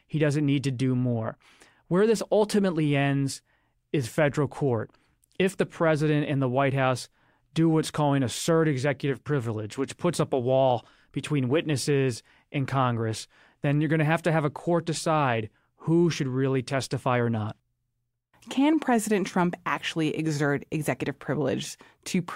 he doesn't need to do more. Where this ultimately ends is federal court. If the president and the White House do what's calling assert executive privilege, which puts up a wall between witnesses and Congress, then you're going to have to have a court decide who should really testify or not. Can President Trump actually exert executive privilege to